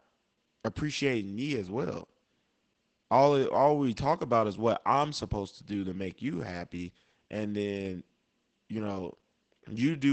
appreciating me as well. All it, all we talk about is what I'm supposed to do to make you happy and then you know you do